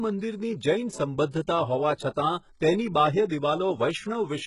મંદિરની જૈન સંબદ્ધતા હોવા છતાં, તેની બાહ્ય દિવાલો વૈષ્ણવ વિષય